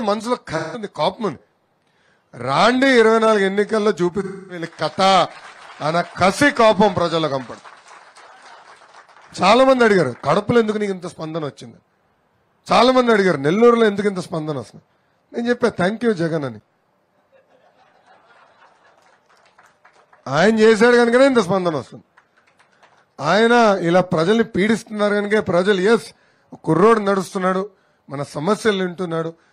మనసులో కసి ఉంది కోపం ఉంది రాండి ఇరవై నాలుగు ఎన్నికల్లో చూపిస్తాం కథ అన్న కసి కోపం ప్రజల్లో కంపడు చాలామంది అడిగారు కడపలో ఎందుకు నీకు ఇంత స్పందన వచ్చింది చాలామంది అడిగారు నెల్లూరులో ఎందుకు ఇంత స్పందన వస్తుంది నేను చెప్పా థ్యాంక్ యూ జగన్ అని ఆయన చేశాడు కనుకనే ఇంత స్పందన వస్తుంది ఆయన ఇలా ప్రజల్ని పీడిస్తున్నారు కనుక ప్రజలు ఎస్ కుర్రోడు నడుస్తున్నాడు మన సమస్యలు వింటున్నాడు